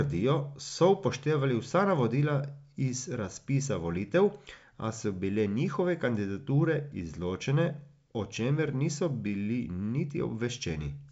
trdijo, so upoštevali vsa navodila iz razpisa volitev, a so bile njihove kandidature izločene, o čemer niso bili niti obveščeni.